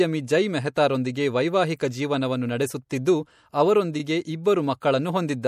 ಉದ್ಯಮಿ ಜಯ್ ಮೆಹ್ತಾರೊಂದಿಗೆ ವೈವಾಹಿಕ ಜೀವನವನ್ನು ನಡೆಸುತ್ತಿದ್ದು, ಅವರೊಂದಿಗೆ ಇಬ್ಬರು ಮಕ್ಕಳನ್ನು ಹೊಂದಿದ್ದಾರೆ.